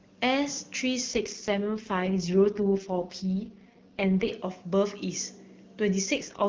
S three six seven five zero two four P and date of birth is twenty six